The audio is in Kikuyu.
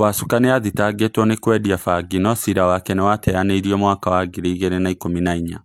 Wacuka niathitangĩtwo nĩ kwendia bangi no cira wake niwateyanĩirio mwaka wa ngiri igirĩ na ikũmi na inya